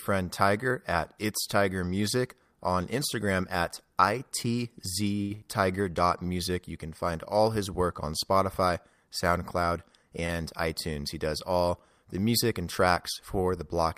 friend Tiger at It's Tiger Music on Instagram at itztiger.music. You can find all his work on Spotify, SoundCloud, and iTunes. He does all the music and tracks for the Blockhash